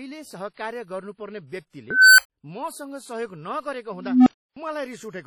मैले सहकार्य गर्नुपर्ने व्यक्तिले मसँग सहयोग नगरेको मलाई रिस उठेको